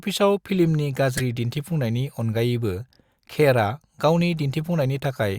अफिसाव फिल्मनि गाज्रि दिन्थिफुंनायनि अनगायैबो खेरआ गावनि दिन्थिफुंनायनि थाखाय